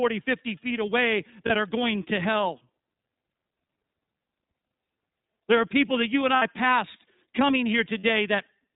40, 50 feet away that are going to hell. There are people that you and I passed coming here today that